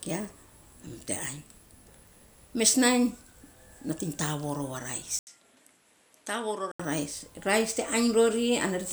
ya nyo te ainy. Mes nainy nyo nating tavo ron a rais, tavo ror a rais. Rais te ainy ror ri ri te